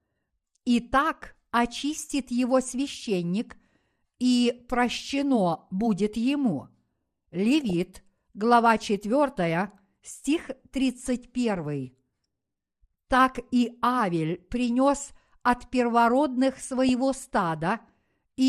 И так очистит его священник, и прощено будет ему. Левит, глава 4, стих 31. Так и Авель принес от первородных своего стада и